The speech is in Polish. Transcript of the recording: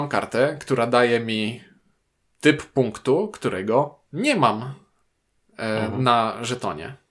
kartę, która daje mi typ punktu, którego nie mam e, mhm. na żetonie?